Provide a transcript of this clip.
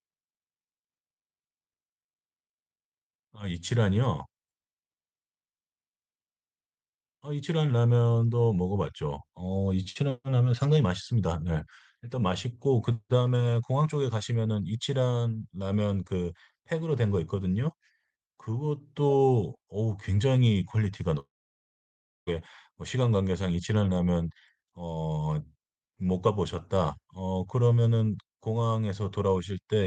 아, 이치란이요. 어, 이치란 라면도 먹어봤죠. 어, 이치란 라면 상당히 맛있습니다. 네. 일단 맛있고, 그 다음에 공항 쪽에 가시면은 이치란 라면 그 팩으로 된 거 있거든요. 그것도, 어우, 굉장히 퀄리티가 만약에 뭐 시간 관계상 이치란 라면, 어, 못 가보셨다. 어, 그러면은 공항에서 돌아오실 때